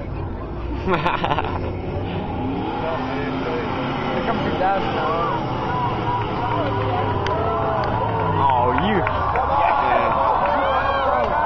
you.